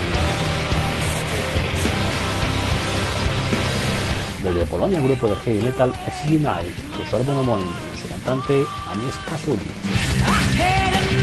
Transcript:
Polonia, grupo de heavy metal Exile Night, su y homónimo, su cantante Anies Sul.